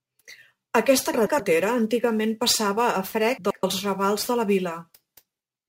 Aquesta carretera antigament passava a frec dels ravals de la vila.